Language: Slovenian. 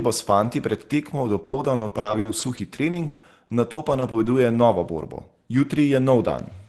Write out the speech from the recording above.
bo s fanti pred tekmo dopoldan opravil suhi trening, nato pa napoveduje novo borbo: "Jutri je nov dan.